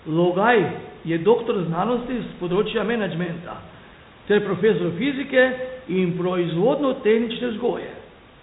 Logaj je doktor znanosti s področja managementa ter profesor fizike in proizvodno tehnične vzgoje.